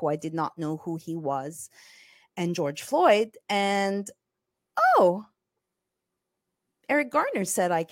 who I did not know who he was, and George Floyd. And oh, Eric Garner said I